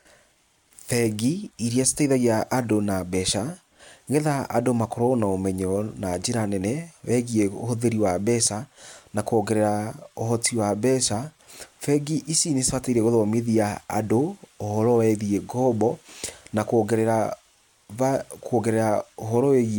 Bengi iria citeithagia andũ na mbeca, nĩgetha andũ makorwo na ũmenyo na njĩra nene, wĩgiĩ ũhũthĩri wa mbeca, na kuongerera ũhoti wa mbeca , bengi ici nĩ cibataire gũthomithia andũ ũhoro wĩgiĩ ngombo, na kuongerera, kuongerera ũhoro wĩgiĩ